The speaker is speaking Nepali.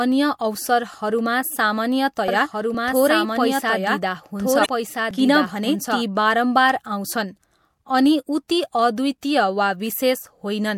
अन्य अवसरहरूमा सामान्यतया थोरै पैसा दिँदा हुन्छ किनभने ती बारम्बार आउँछन् अनि उति अद्वितीय वा विशेष होइनन्।